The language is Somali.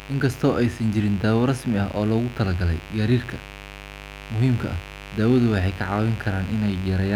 In kasta oo aysan jirin daawo rasmi ah oo loogu talagalay gariirka muhiimka ah, daawadu waxay kaa caawin karaan in ay yareeyaan